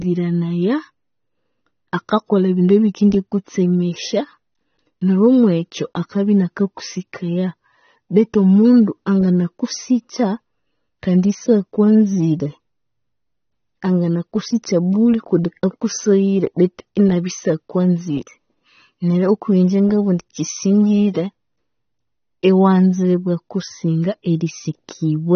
salikughaliranaya, akakolha ebindu ebikendikutsemesya, neryo omwekyo akabya inakakusikaya. Betu omundu anginakusikya kandi isakwanzire, anginakusikya bule kundi akusaghire betu inabya isakwanzire. Neryo okwinje ngabugha indi kyisingire iwanzibwa kusinga erisikibwa.